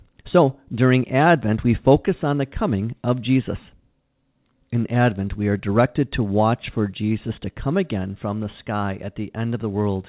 So during Advent, we focus on the coming of Jesus. In Advent, we are directed to watch for Jesus to come again from the sky at the end of the world.